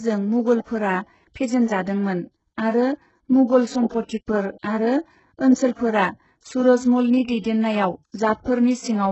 मुगलफोरा फेजेनजादोंमोन आरो मुगल सम्पथिफोर आरो ओनसोलफोरा सूरजमलनि दैदेन्नायाव जाटफोरनि सिङावमोन।